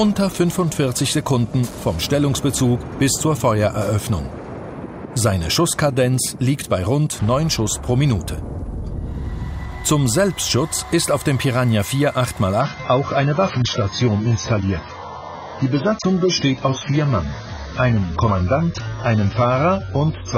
unter 45 Sekunden vom Stellungsbezug bis zur Feuereröffnung. Seine Schusskadenz liegt bei rund 9 Schuss pro Minute. Zum Selbstschutz ist auf dem Piranha 4 8x8 auch eine Waffenstation installiert. Die Besatzung besteht aus vier Mann, einem Kommandant, einem Fahrer und